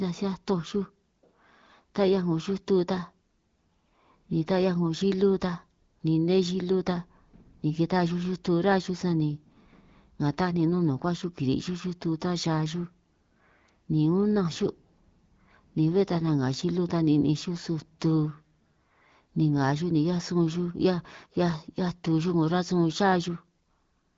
si atoj xuj, taj 'hiaj 'ngo xutu ta ni ta 'hiaj 'ngo xilu ta ni nne xilu ta, ni kita'a xuj xutu ruhua xuj sani ka ta ni nunukuaj xuj kiri' xuj xutu ta xa xuj, ni unanj xuj ni bé ta nanj nga xilu ta ni 'ninj xuj sun tu, ni nga xuj ni ki'hiaj sun xuj 'hiaj 'hiaj 'hiaj tu xuj, 'ngo rasun xa xuj